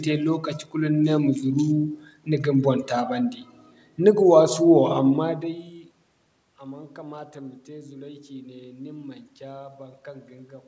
te lokaci kulu ni ne ma zuru, ni ga ni bon taabandi. Ni ga waasu wo amma day a man kamata ma te zuray ciine nin manci baŋkaŋ ga ɲga